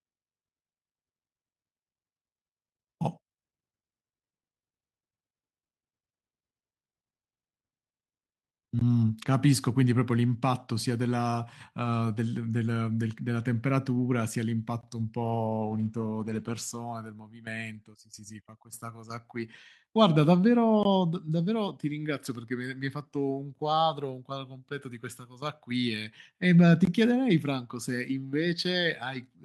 ho, Mm, capisco, quindi proprio l'impatto sia della, eh, del- del- del- della temperatura, sia l'impatto un po' unito delle persone, del movimento. Sì, sì, sì, fa questa cosa qui. Guarda, davvero, d- davvero ti ringrazio perché mi, mi hai fatto un quadro, un quadro completo di questa cosa qui. E, e, ma ti chiederei, Franco, se invece hai-